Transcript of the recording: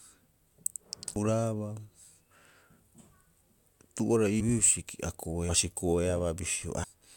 huraaba, tu'uoaroha muusiki a koeaba pasiko'eaba bisio